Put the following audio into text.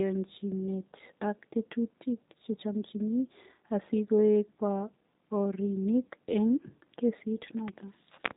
kayanjinet ak tetutik kechomnji asikoig paorinik en kesit noton